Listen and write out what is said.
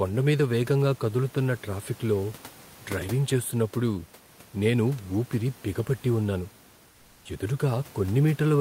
కొండ మీద వేగంగా కదులుతున్న ట్రాఫిక్లో డ్రైవింగ్ చేస్తున్నప్పుడు నేను ఊపిరి బిగపట్టి ఉన్నాను! ఎదురుగా కొన్ని మీటర్ల